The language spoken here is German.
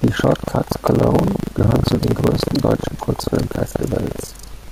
Die "Short Cuts Cologne" gehörten zu den größten deutschen Kurzfilmfestivals.